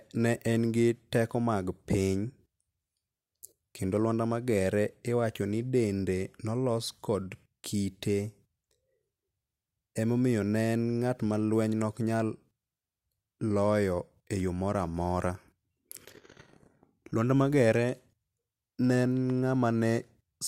ne en gi teko mag piny. Kendo Lwanda Magere iwacho ni dende ne olos kod kite. Omomiyo ne en ng'at ma lweny ne ok nyal loyo e yo moro amora. Lwanda Magere ne en ng'ama ne